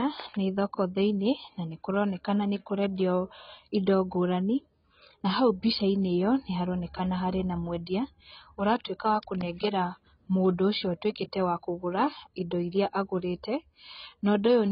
nĩ thoko thĩini na nĩkũronekana nĩkũrendio indo ngũrani, na hau mbica inĩ ĩyo nĩharonekana harĩ na mwendia ũratuĩka wa kũnengera mũndũ ũcio ũtuĩkĩte wa kũgũra indo iria agũrĩte. Na ũndũ ũyũ